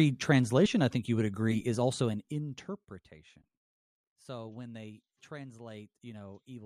translation, I think you would agree, is also an interpretation. So when they translate, you know, evil